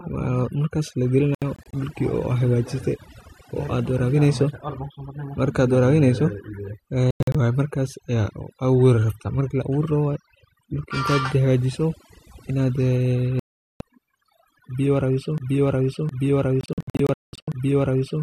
oo markaas la gelinayo dhulkii oo ah xagajise oo aad warabineyso marka warabineyso way markas ee abuuri rabto ,marki la aburi rawo marki intaa ad hagajiso inaad ee biyo warabiso